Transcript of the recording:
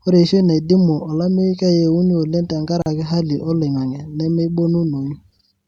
Ore eishoi naidimu olameyu keyeuni oleng tenkaraki hali oloingange nemeibonunoyu.